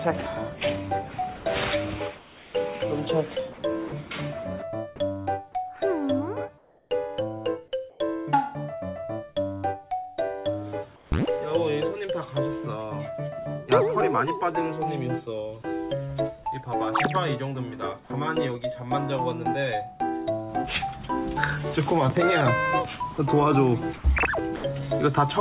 룸체크. 하셨어 야 털이 많이 빠지는 손님이었어 이 봐봐 시바 이 정도입니다 가만히 여기 잠만 자고 왔는데 조금만 탱이야 도와줘 이거 다